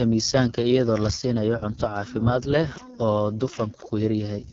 miisaanka iyadoo la siinayo cunto caafimaad leh oo dufanku ku yar yahay.